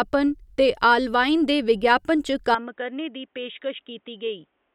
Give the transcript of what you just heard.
विज्ञापन ते आलवाइन दे विज्ञापन च कम्म करने दी पेशकश कीती गेई।